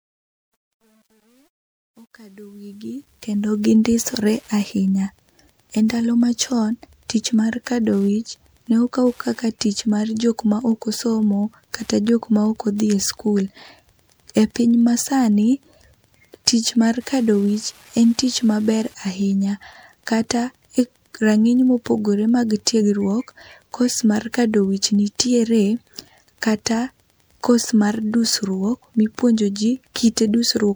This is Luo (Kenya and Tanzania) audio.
Jopuonjre okado wigi kendo gindisre ahinya. Endalo machon, tich mar kadowich nokaw kaka tich mar jok maok osomo kata jok maok odhi e sikul. Epiny masani, tich mar kado wich en tich maber ahinya. Kata e rang'iny mopogore mag tiegruok, kos mag kadowich nitiere kata kos mar dusruok mipuonjoji kit dusruok